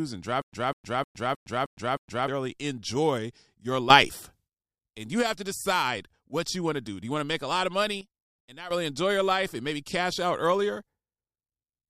and driving necessarily enjoy your life. And you have to decide what you want to do. Do you want to make a lot of money and not really enjoy your life and maybe cash out earlier?